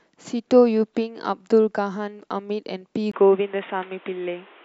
Sitoh Yih Pin Abdul Ghani Hamid and P Govindasamy Pillai